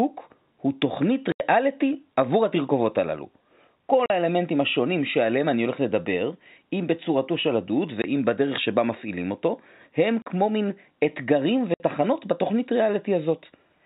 הוא תוכנית ריאליטי עבור התרכובות הללו. כל האלמנטים השונים שעליהם אני הולך לדבר, אם בצורתו של הדוד ואם בדרך שבה מפעילים אותו, הם כמו מין אתגרים ותחנות בתוכנית ריאליטי הזאת.